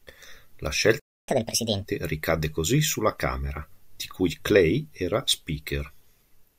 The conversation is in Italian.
La scelta del Presidente ricadde così sulla Camera, di cui Clay era "speaker".